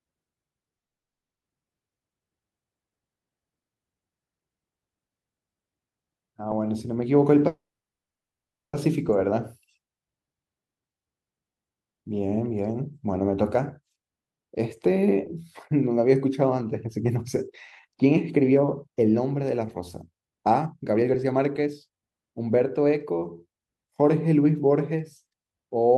Ah, bueno, si no me equivoco, el Pacífico, ¿verdad? Bien, bien. Bueno, me toca. Este no lo había escuchado antes, así que no sé. ¿Quién escribió El nombre de la rosa? A. Gabriel García Márquez, Humberto Eco, Jorge Luis Borges o